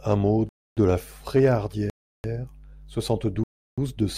hameau de la Fréardière, soixante-douze, deux cent